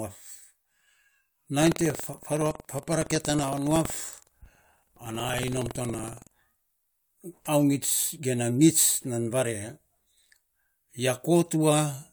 nuaf. Nainy te faaparak ya tana nuaf ana ayel nom to na auayits ge na nyiits nan vaare, ya ko towa